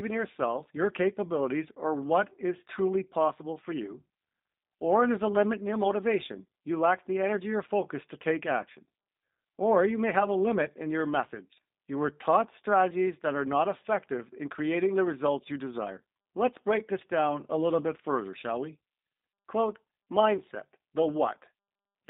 in yourself, your capabilities, or what is truly possible for you. Or there's a limit in your motivation. You lack the energy or focus to take action. Or you may have a limit in your methods. You were taught strategies that are not effective in creating the results you desire. Let's break this down a little bit further, shall we? Quote, mindset, the what.